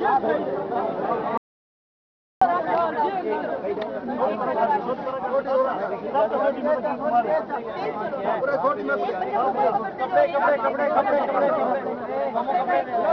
है کپڑے